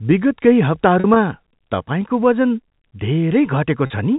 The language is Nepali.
विगत केही हप्ताहरूमा तपाईँको वजन धेरै घटेको छ नि!